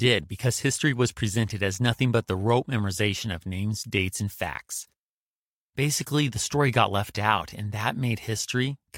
did because history was presented as nothing but the rote memorization of names, dates, and facts. Basically, the story got left out, and that made history